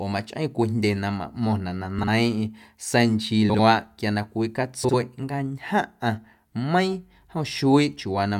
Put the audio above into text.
Oo machꞌeⁿ cwii jndye na maꞌmo̱ⁿnaꞌ na neiiⁿꞌeiⁿ sa̱a̱ nchii luaaꞌ quia na cwii catsueꞌ nncjaantyjaⁿꞌaⁿ meiiⁿ jom xuiiꞌ chiuuwa na